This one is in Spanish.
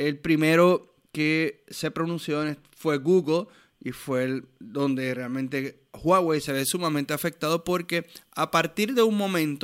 el primero que se pronunció fue Google y fue el, donde realmente Huawei se ve sumamente afectado porque a partir de un momento,